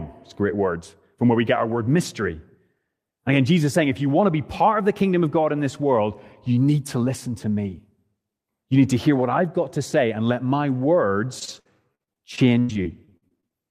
it's a great word, from where we get our word mystery. Again, Jesus saying, if you want to be part of the kingdom of God in this world, you need to listen to me. You need to hear what I've got to say and let my words change you.